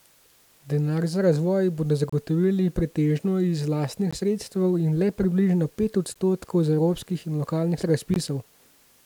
Denar za razvoj bodo zagotovili pretežno iz lastnih sredstev in le približno pet odstotkov z evropskih in lokalnih razpisov.